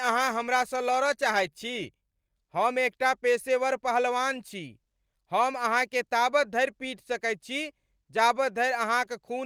अहाँ हमरासँ लड़ चाहैत छी? हम एकटा पेशेवर पहलवान छी! हम अहाँकेँ ताबत धरि पीट सकैत छी जाबत धरि अहाँक खून